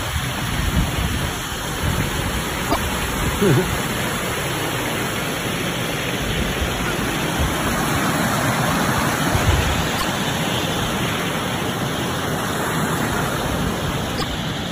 this way.